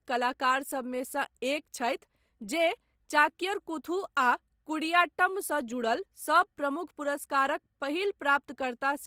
कलाकार सभमेसँ एक छथि जे चाक्यर कूथू आ कुडियाट्टम सँ जुड़ल सभ प्रमुख पुरस्कारक पहिल प्राप्तकर्ता